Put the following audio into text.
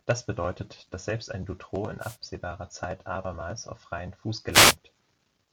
Das bedeutet, dass selbst ein Dutroux in absehbarer Zeit abermals auf freien Fuß gelangt.